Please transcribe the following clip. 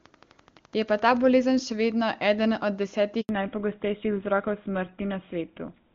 Je pa ta bolezen še vedno eden od desetih najpogostejših vzrokov smrti na svetu.